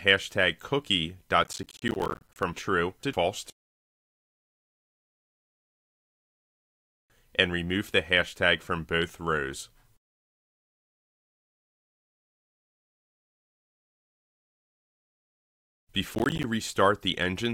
hashtag cookie.secure from true to false and remove the hashtag from both rows. Before you restart the engine